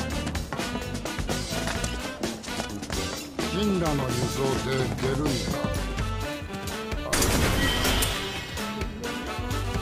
金羅の輸送で出るんだ